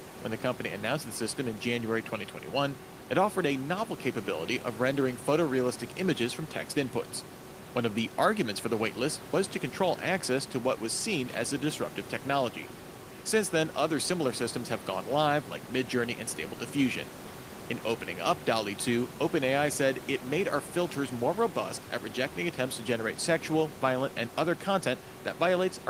When the company announced the system in January 2021, it offered a novel capability of rendering photorealistic images from text inputs. One of the arguments for the waitlist was to control access to what was seen as a disruptive technology. Since then, other similar systems have gone live, like Midjourney and Stable Diffusion. In opening up DALL-E 2, OpenAI said it made our filters more robust at rejecting attempts to generate sexual, violent, and other content that violates our